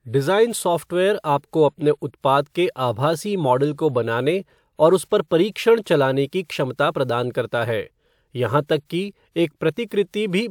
design software आपको अपने उत्पाद के आभासी मॉडल को बनाने और उस पर परीक्षण चलाने की क्षमता प्रदान करता है, यहाँ तक कि एक प्रतिकृति भी